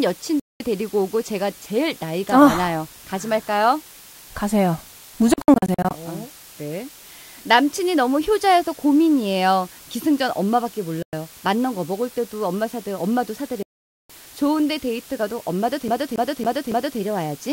여친들을 데리고 오고 제가 제일 나이가 어. 많아요. 가지 말까요? 가세요. 무조건 가세요. 어? 네. 남친이 너무 효자여서 고민이에요. 기승전 엄마밖에 몰라요. 맞는 거 먹을 때도 엄마 사드, 엄마도 사드려야지. 좋은데 데이트 가도 엄마도 데려와야지.